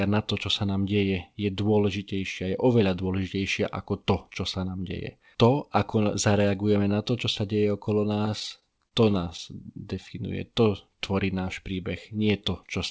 na to, čo sa nám deje, je dôležitejšia, je oveľa dôležitejšia ako to, čo sa nám deje. To, ako zareagujeme na to, čo sa deje okolo nás, to nás definuje, to tvorí náš príbeh, nie to, čo